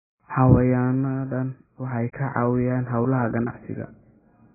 Xayawaanadani waxay ka caawiyaan hawlaha ganacsiga.